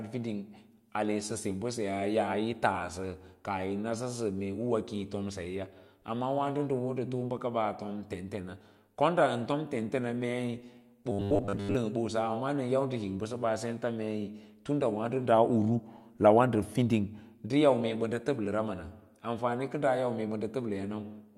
fiding sa se mbaseyaa yaa yi taasa kaah ya nasa sa uwa kiyi tom saseya amma waada nda wo nda too bakaba a tom tentnes kodan tom tentens mee bawo ban da laa bosa amma am yau mee nda hik basaba a senta meei tinda waado daa uru lawa nda finding nda yau mee ban da toblara mana amfani ka daa yau mee ban da tablaya nau